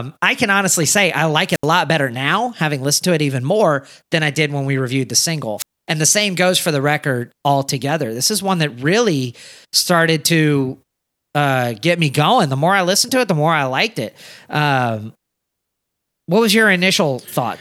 i can honestly say i like lot better now having listened to it even more than i did when we reviewed the single and the same goes for the record altogether this is one that really started to uh, get me going the more i listened to it the more i liked it um, what was your initial thoughts